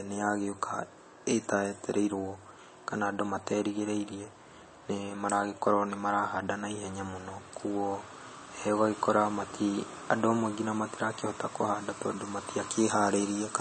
nĩ yagĩũka ĩtaetereirwo kana andũ materĩgĩrĩirie nĩ maragĩkorwo makĩhanda naihenya mũno kogũo ũgagĩkora andũ amwe nginya matirakĩhonda kũhanda tondũ matia kĩharĩirie